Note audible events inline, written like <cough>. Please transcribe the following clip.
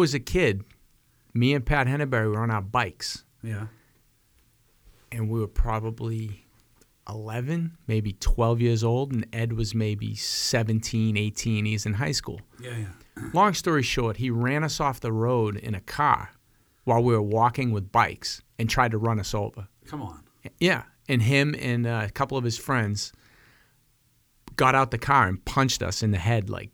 was a kid, me and Pat Henneberry were on our bikes. Yeah. And we were probably 11, maybe 12 years old, and Ed was maybe 17, 18. He's in high school. Yeah, yeah. <clears throat> Long story short, he ran us off the road in a car while we were walking with bikes and tried to run us over. Come on. Yeah. And him and uh, a couple of his friends got out the car and punched us in the head like